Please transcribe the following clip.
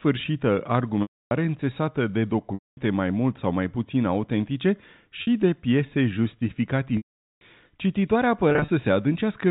nesfârșită argumentare înțesată de documente mai mult sau mai puțin autentice și de piese justificative. Cititoarea părea să se adâncească